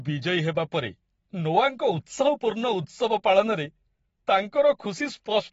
ବିଜୟୀ ହେବା ପରେ ନୋଆଙ୍କ ଉତ୍ସାହପୂର୍ଣ୍ଣ ଉତ୍ସବ ପାଳନରେ ତାଙ୍କର ଖୁସି ସ୍ପଷ୍ଟ